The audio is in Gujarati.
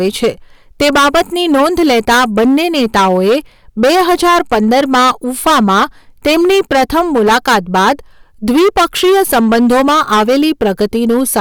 છે તે બાબતની નોંધ લેતા બંને નેતાઓએ બે હજાર પંદરમાં ઉફામાં તેમની પ્રથમ મુલાકાત બાદ દ્વિપક્ષીય સંબંધોમાં આવેલી પ્રગતિનું